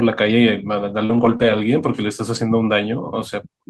la calle y ma- darle un golpe a alguien porque le estás haciendo un daño, o sea,